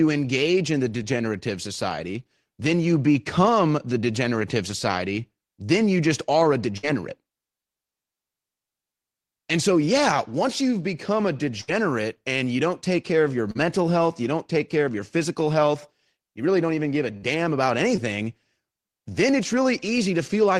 engage in the degenerative society then you become the degenerative society then you just are a degenerate and so yeah once you've become a degenerate and you don't take care of your mental health you don't take care of your physical health you really don't even give a damn about anything then it's really easy to feel like